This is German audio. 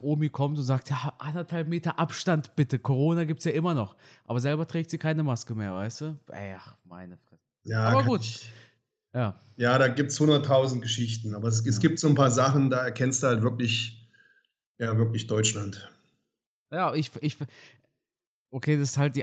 Omi kommt und sagt, ja, anderthalb Meter Abstand bitte, Corona gibt's ja immer noch. Aber selber trägt sie keine Maske mehr, weißt du? Ach, meine Fresse. Ja, aber gut. Ich, ja. ja, da gibt's hunderttausend Geschichten, aber es, es gibt so ein paar Sachen, da erkennst du halt wirklich, ja, wirklich Deutschland. Ja, ich, ich, okay, das ist halt die